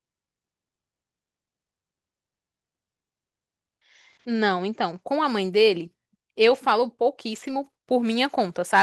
Não, então, com a mãe dele, eu falo pouquíssimo por minha conta, sabe?